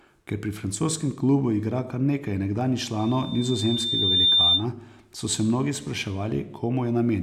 Ker pri francoskemu klubu igra kar nekaj nekdanjih članov nizozemskega velikana, so se mnogi spraševali, komu je namenjen.